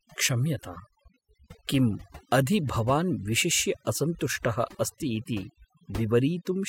क्ष्यम्यताम्। किम् अधि भवान् विशिष्य असन्तुष्टः अस्ति इति विवरीतुं